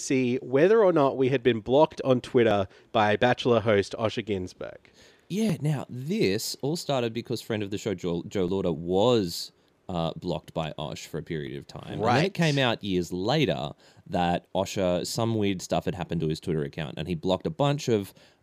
see whether or not we had been blocked on Twitter by Bachelor host Osher Günsberg. Yeah, now this all started because friend of the show Joe, Joe Lauder was uh, blocked by Osh for a period of time. Right. And then it came out years later that Osher, some weird stuff had happened to his Twitter account and he blocked a bunch of